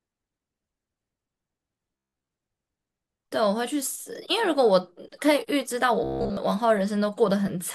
对，我会去死，因为如果我可以预知到我父母往后人生都过得很惨，